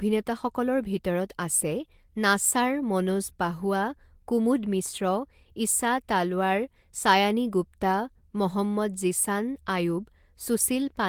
অভিনেতাসকলৰ ভিতৰত আছে নাছাৰ, মনোজ পাহোৱা, কুমুদ মিশ্ৰ, ঈশা তালৱাৰ, ছায়ানী গুপ্তা, মহম্মদ জীছান আয়ুব, সুশীল